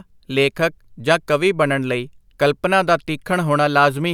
ਲੇਖਕ, ਜਾਂ ਕਵੀ ਬਣਨ ਲਈ ਕਲਪਨਾ ਦਾ ਤੀਖਣ ਹੋਣਾ ਲਾਜ਼ਮੀ